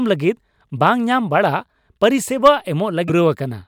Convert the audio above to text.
ᱞᱟᱹᱜᱤᱫ ᱵᱟᱝ ᱧᱟᱢ ᱵᱟᱲᱟᱜ ᱯᱚᱨᱤᱥᱮᱵᱟ ᱮᱢᱚᱜ ᱞᱟᱹᱜᱤᱫ ᱫᱷᱩᱨᱟᱹᱣ ᱟᱠᱟᱱᱟ ᱾